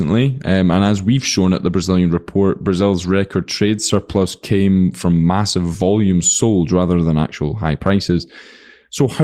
recently. Um, and as we've shown at the Brazilian report, Brazil's record trade surplus came from massive volumes sold rather than actual high prices. So, how